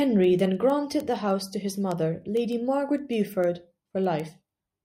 Henry then granted the house to his mother Lady Margaret Beaufort, for life.